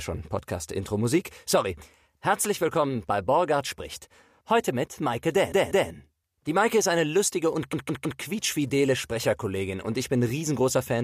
schon Podcast Intro Musik. Sorry. Herzlich willkommen bei Borgert spricht. Heute mit Maike Dan. Die Maike ist eine lustige und quietschfidele Sprecherkollegin und ich bin riesengroßer Fan